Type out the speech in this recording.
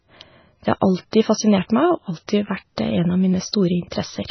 Det har alltid fascinert meg og alltid vært en av mine store interesser.